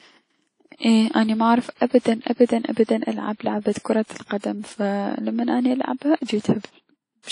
اني معرف ابدا ابدا ابدا العب كرة القدم فلمن اني العبها اجدها